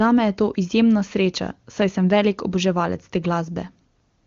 Zame je to izjemna sreča, saj sem velik oboževalec te glasbe.